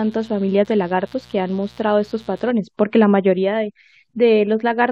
tantas familias de lagartos que han mostrado estos patrones, porque la mayoría de, de los lagartos